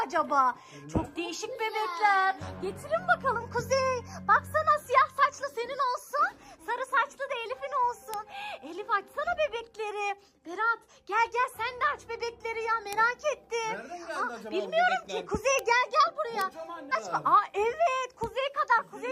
acaba? Çok değişik bebekler. Getirin bakalım kuzey. Baksana siyah saçlı senin olsun. Sarı saçlı da Elif Elif açsana bebekleri. Berat gel gel sen de aç bebekleri ya merak ettim. Nereden geldi Aa, ah, acaba Bilmiyorum ki Kuzey gel gel buraya. Açma. var? Aa evet Kuzey kadar Kuzey